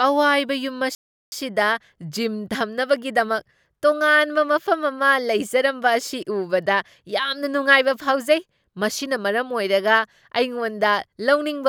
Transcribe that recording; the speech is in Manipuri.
ꯑꯋꯥꯏꯕ ꯌꯨꯝ ꯑꯁꯤꯗ ꯖꯤꯝ ꯊꯝꯅꯕꯒꯤꯗꯃꯛ ꯇꯣꯉꯥꯟꯕ ꯃꯐꯝ ꯑꯃ ꯂꯩꯖꯔꯝꯕ ꯑꯁꯤ ꯎꯕꯗ ꯌꯥꯝꯅ ꯅꯨꯡꯉꯥꯏꯕ ꯐꯥꯎꯖꯩ, ꯃꯁꯤꯅ ꯃꯔꯝ ꯑꯣꯏꯔꯒ ꯑꯩꯉꯣꯟꯗ ꯂꯧꯅꯤꯡꯕ